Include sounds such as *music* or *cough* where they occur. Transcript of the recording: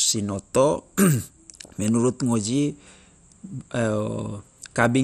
sinoto, menurut ngoji *hesitation* kabingi